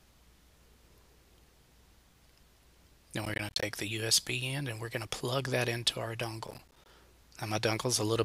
Then we're going to take the USB end and we're going to plug that into our dongle. Now my is a little